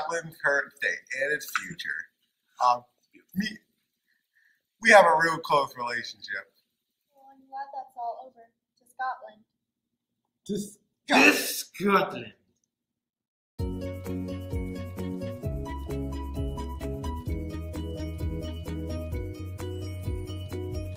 Scotland's current state and its future. Um, me, we have a real close relationship. Well, I'm glad that's all over. To Scotland. To Scotland. To Scotland.